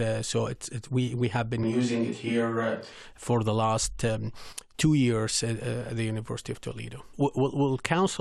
Uh, so it's, it, we, we have been using it here uh, for the last um, two years at, uh, at the University of Toledo. We'll, we'll, counsel